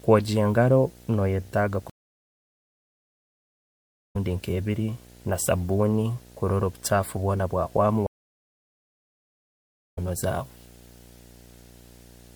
Gwoogya engaro, no'wetaaga okuuba emirundi nke ebiiri na sabuuni kurora obuchaafu bwoona bwawamu ne'nono zaawe.